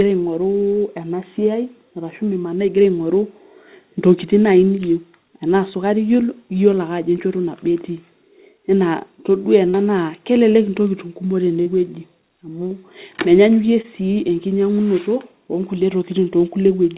aingoru enasiai ashu mimanaa ingira aingoru ntokitin naji niyieu enaa sukari iyieu , iyiolo ake ajo enchoto nabo etii enaa todua ena naa kelelek intokitin kumok tenewueji amu menyaanyukie sii enkinyangunoto onkutie tokitin toonkulie